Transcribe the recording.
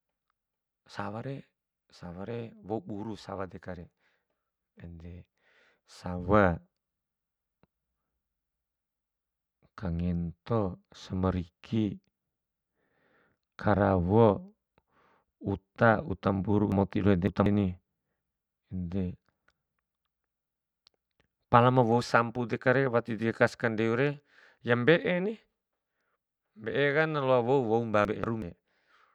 saware, saware wou buru sawa dekare. Ede, sawa, kangento, samriki, karawo, uta, uta mboro uta moti doho edeni'de. Pala ma wou sampu dekare wati dekas kandeure ya mbe'eni, mbe'e kan na loa wou, wou mboru mbe'e.